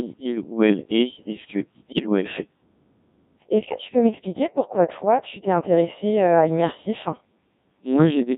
il ou elle est et ce que il ou elle fait. Est-ce que tu peux m'expliquer pourquoi toi, tu t'es intéressé euh, à l'immersif Moi, j'ai